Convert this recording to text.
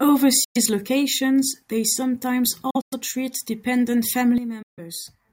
overseas locations, they sometimes also treat dependent family members.